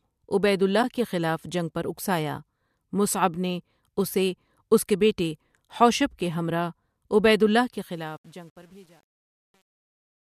عبید اللہ کے خلاف جنگ پر اکسایا مصعب نے اسے اسکے بیٹۓ حوشب کے ہمراہ عبید اللہ کے خلاف جنگ پر بھیجا لیکن